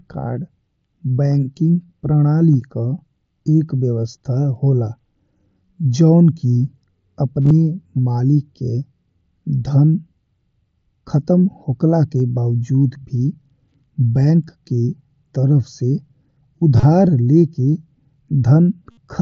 card banking प्रणाली का एक व्यवस्था होला, जौन कि अपने मालिक के धन खत्म होकला के बावजूद भी बैंक के तरफ से उधार लेके धन